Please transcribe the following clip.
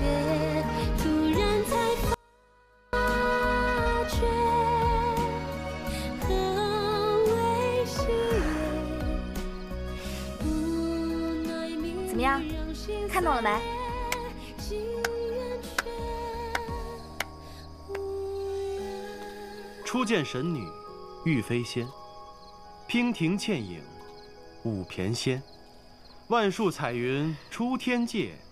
才发觉怎么样？看懂了没？初见神女玉飞仙，娉婷倩影舞翩跹，万树彩云出天界。